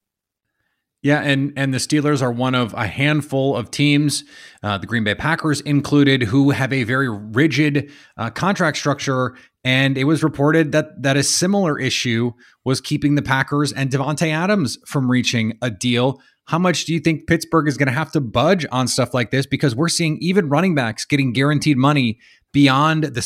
Yeah, and and the Steelers are one of a handful of teams, uh, the Green Bay Packers included, who have a very rigid uh, contract structure. And it was reported that that a similar issue was keeping the Packers and Davante Adams from reaching a deal. How much do you think Pittsburgh is going to have to budge on stuff like this? Because we're seeing even running backs getting guaranteed money beyond the